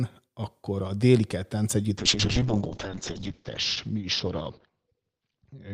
akkor a Déli táncegyüttes és a Zsibongó táncegyüttes műsora